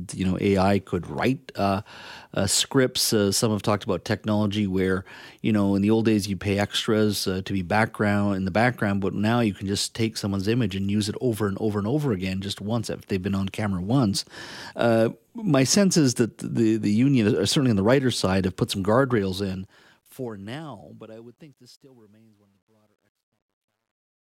you know AI could write uh, uh, scripts. Uh, some have talked about technology where you know in the old days you pay extras uh, to be background in the background, but now you can just take someone's image and use it over and over and over again just once if they've been on camera once. Uh, my sense is that the the union, certainly on the writer's side, have put some guardrails in for now, but I would think this still remains one of the broader existential challenges,